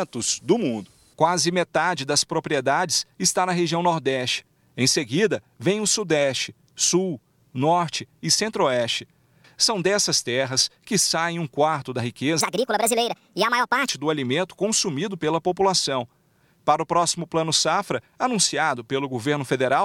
alimentos do mundo. Quase metade das propriedades está na região Nordeste. Em seguida, vem o Sudeste, Sul, Norte e Centro-Oeste. São dessas terras que saem um quarto da riqueza agrícola brasileira e a maior parte do alimento consumido pela população. Para o próximo Plano Safra, anunciado pelo governo federal,